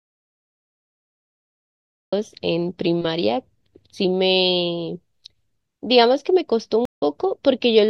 amigos en primaria sí me, digamos que me costó un poco porque yo